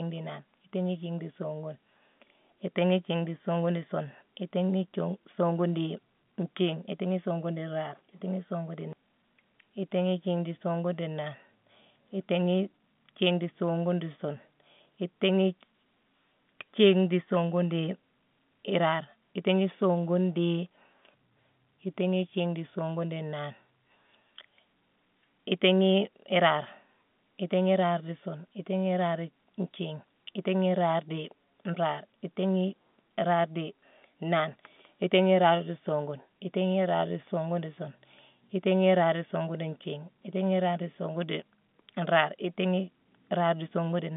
dii nnaane, itééghi ithiigh dii songune, itééghi ithiigh dii songune dii suune, itééghi-jongh-songune dii nthiigh, itééghi songune dii nraare, itééghi songune dii nna-itééghi ithiigh dii songune dii nnaane, itééghi ithiigh dii songune dii suune, itééghi ithiigh dii songune dii iraare, itééghi songune dii-itééghi ithiigh dii songune dii nnaane, itééghi iraare. Itééghi iraare dii suune, itééghi iraare dii nthiigh, itééghi iraare dii nraare, itééghi iraare dii nnaane, itééghi iraare dii songune, itééghi iraare dii songune dii suune, itééghi iraare dii songune dii nthiigh, itééghi iraare dii songune dii nraare, itééghi iraare dii songune dii